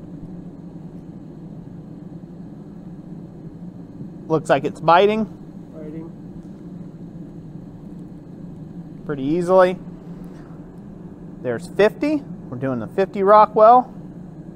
Looks like it's biting. biting. Pretty easily. There's 50. We're doing the 50 Rockwell.